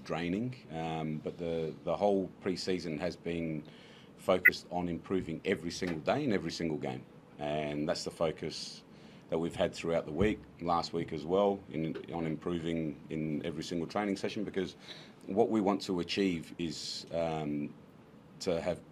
draining. Um, but the the whole pre-season has been focused on improving every single day and every single game, and that's the focus that we've had throughout the week, last week as well, in, on improving in every single training session because what we want to achieve is um, to have